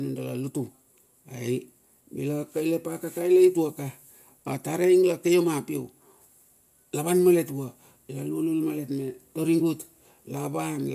anundala lotu ai mila kaille pa. Atare ing lake atumeka piu, la lulul malet me toringut lavan